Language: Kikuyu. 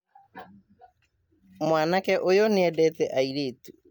Mwanake ũyũnĩendete airĩtu